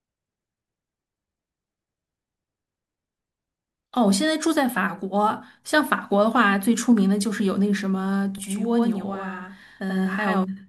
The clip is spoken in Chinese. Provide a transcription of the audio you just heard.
哦，我现在住在法国，像法国的话，最出名的就是有那个什么焗蜗牛啊，嗯，还有，